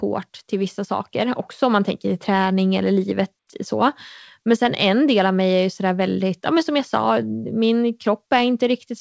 hårt till vissa saker, också om man tänker till träning eller livet så. Men sen en del av mig är ju sådär väldigt, ja men som jag sa, min kropp är inte riktigt